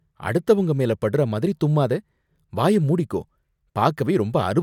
அடுத்தவங்க மேல படுற மாதிரி தும்மாத. வாய மூடிக்கோ. பாக்கவே ரொம்ப